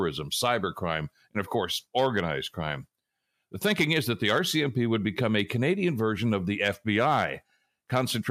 cybercrime, and of course, organized crime. The thinking is that the RCMP would become a Canadian version of the FBI, concentrating